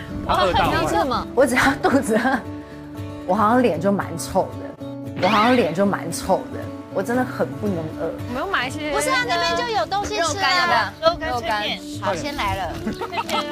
他饿到了。我只要肚子饿，我好像脸就蛮丑的。我好像脸就蛮丑的。我真的很不能饿。我们要买一些，不是啊，那边就有东西吃。肉干肉干。好，先来了。